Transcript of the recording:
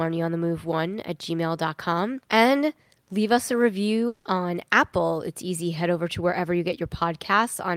marnieonthemove1 at gmail.com and leave us a review on Apple. It's easy. Head over to wherever you get your podcasts on